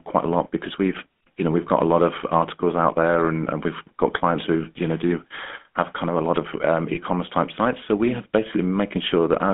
quite a lot because we've you know, we've got a lot of articles out there and, and we've got clients who, you know, do have kind of a lot of um, e-commerce type sites. So we have basically making sure that our